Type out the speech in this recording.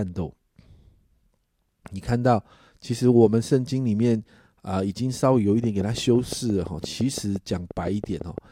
斗。”你看到，其实我们圣经里面啊，已经稍微有一点给他修饰了哈。其实讲白一点哦，